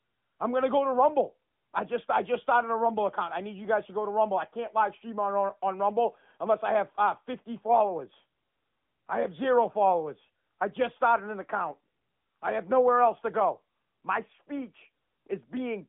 I'm going to go to Rumble. I just I just started a Rumble account. I need you guys to go to Rumble. I can't live stream on on Rumble unless I have uh, 50 followers. I have zero followers. I just started an account. I have nowhere else to go. My speech is being